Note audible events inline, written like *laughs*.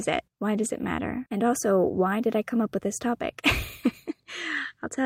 is it? Why does it matter? And also, why did I come up with this topic? *laughs* I'll tell